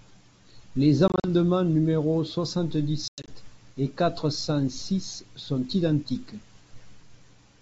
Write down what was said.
Les amendements numéros soixante-dix-sept et quatre cent six sont identiques.